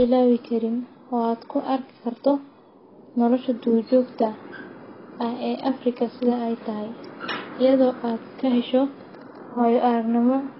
ilobikarin oo aa ku arkir kartoh nolosha durr jokah aah ee Afrika setha ay tahay eyado AA kaheshoh wayo aragnimo